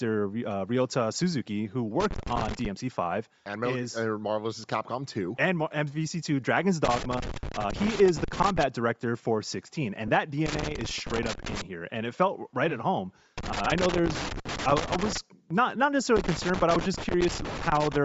uh, Ryota Suzuki, who worked on DMC five, and is Marvel vs. Capcom two, and Mar- MVC two, Dragon's Dogma. Uh, he is the combat director for 16, and that DNA is straight up in here, and it felt right at home. Uh, I know there's I, w- I was not not necessarily concerned, but I was just curious how they're